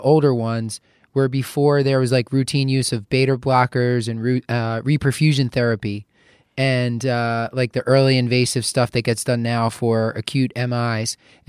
older ones were before there was like routine use of beta blockers and uh, reperfusion therapy and uh, like the early invasive stuff that gets done now for acute MIs